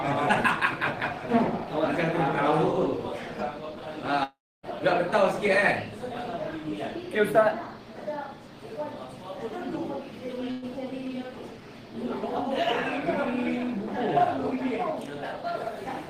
Awak jangan tahu. tahu. Ha, tak tahu sikit eh. Okey ustaz.